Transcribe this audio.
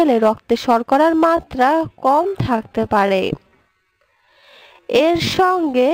খেলে রক্তে শর্করার মাত্রা কম থাকতে পারে এর সঙ্গে